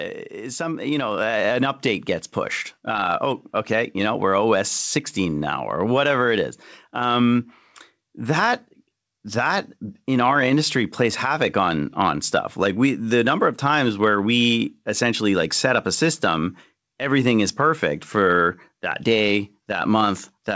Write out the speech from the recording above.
some you know an update gets pushed. Uh, oh, okay, you know we're OS 16 now or whatever it is. Um, that that in our industry plays havoc on on stuff. Like we the number of times where we essentially like set up a system, everything is perfect for that day, that month, that